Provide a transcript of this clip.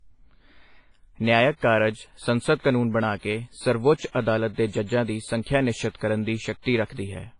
ਨਿਆਇਕ ਕਾਰਜ ਸੰਸਦ ਕਾਨੂੰਨ ਬਣਾ ਕੇ ਸਰਵਉੱਚ ਅਦਾਲਤ ਦੇ ਜੱਜਾਂ ਦੀ ਸੰਖਿਆ ਨਿਸ਼ਚਤ ਕਰਨ ਦੀ ਸ਼ਕਤੀ ਰੱਖਦੀ ਹੈ।